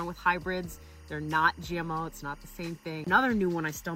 with hybrids. They're not GMO, it's not the same thing. Another new one I stumbled